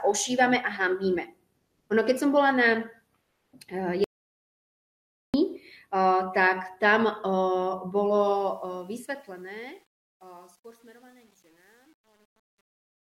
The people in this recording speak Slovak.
ošívame a hambíme. Ono, keď som bola na eh, školení, eh, tak tam bolo vysvetlené, skôr smerované k ženám, ale myslím si, že by to bolo